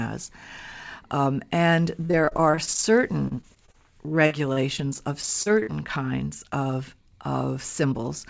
has. Um, and there are certain regulations of certain kinds of of symbols.